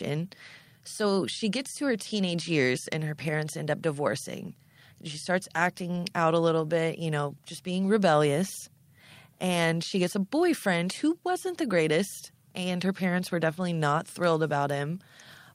so she gets to her teenage years and her parents end up divorcing she starts acting out a little bit you know just being rebellious and she gets a boyfriend who wasn't the greatest and her parents were definitely not thrilled about him